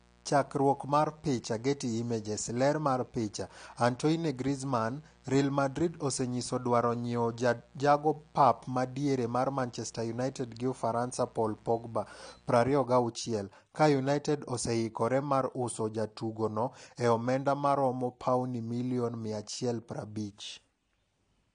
Chakruok mar picha, Getty Images. Ler mar picha, Antoine Griezmann .Real Madrid osenyiso dwaro nyiew jago pap madiere mar Manchester United gi Ufaransa Paul Pogba, 26, ka United osehikore mar uso jatugo no e omenda maromo pauni milioni 150.